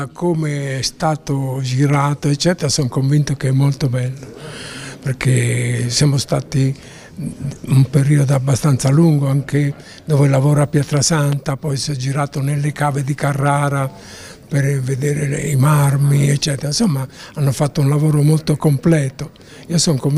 come è stato girato, eccetera, sono convinto che è molto bello, perché siamo stati un periodo abbastanza lungo anche dove lavoro a Pietrasanta, poi si è girato nelle cave di Carrara per vedere i marmi, eccetera. Insomma, hanno fatto un lavoro molto completo. Io sono